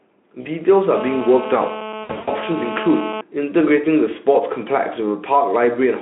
details are being worked out and options include integrating the sports complex with A park library and